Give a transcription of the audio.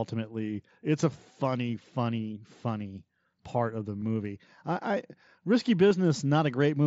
ultimately, it's a funny, funny, funny part of the movie. I, I Risky Business, not a great